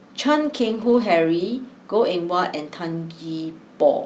Chan Keng Howe Harry Goh Eng Wah and Tan Gee Paw